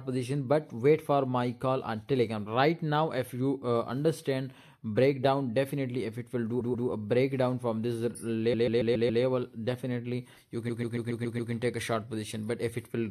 position but wait for my call on telegram right now if you uh, understand breakdown definitely if it will do a breakdown from this level definitely you can take a short position but if it will